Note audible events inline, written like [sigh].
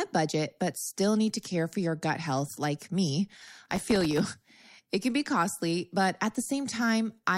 a budget but still need to care for your gut health, like me, I feel you. [laughs] It can be costly, but at the same time, I